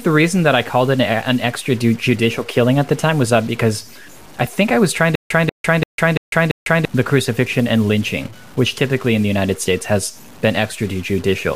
the reason that I called it an, extra judicial killing at the time was up uh, because I think I was trying to the crucifixion and lynching, which typically in the United States has been extrajudicial.